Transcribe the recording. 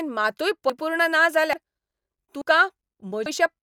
मातूय परिपूर्ण ना जाल्यार, तूंकां म्हजे पयशे